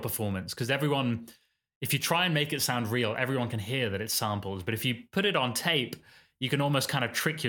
performance because everyone if you try and make it sound real everyone can hear that it's samples but if you put it on tape you can almost kind of trick